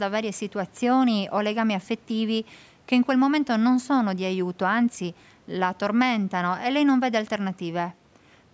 da varie situazioni o legami affettivi che in quel momento non sono di aiuto, anzi la tormentano e lei non vede alternative.